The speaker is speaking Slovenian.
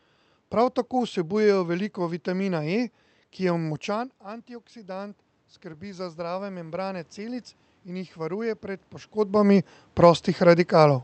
Prav tako vsebujejo veliko vitamina E, ki je močan antioksidant, skrbi za zdrave membrane celic in jih varuje pred poškodbami prostih radikalov.